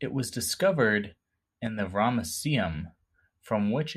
It was discovered in the Ramesseum, from which